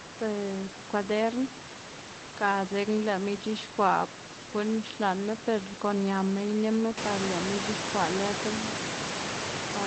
x̱oꞌb kwadern, ga dzekna lëꞌma ic̲h̲ixkwaꞌ guꞌn xlaꞌnma ber kon l¿ñama iníma par lëꞌma ic̲h̲ixkwaꞌ letr, para